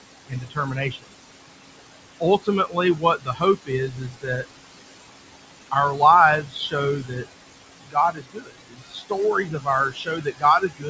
and determination. Ultimately, what the hope is, is that our lives show that God is good. These stories of ours show that God is good